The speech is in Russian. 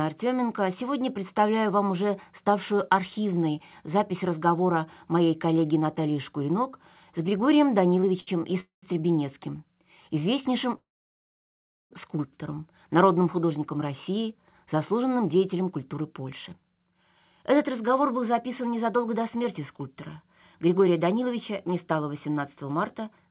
Артеменко, сегодня представляю вам уже ставшую архивной запись разговора моей коллеги Натальи Шкуринок с Григорием Даниловичем Истребенецким, известнейшим скульптором, народным художником России, заслуженным деятелем культуры Польши. Этот разговор был записан незадолго до смерти скульптора – Григория Даниловича не стало 18 марта